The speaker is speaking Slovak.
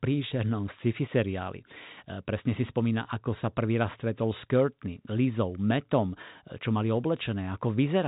príšernom sci-fi seriáli. E, presne si spomína, ako sa prvý raz stretol s Kurtney, Lizou, Metom, e, čo mali oblečené, ako vyzerali.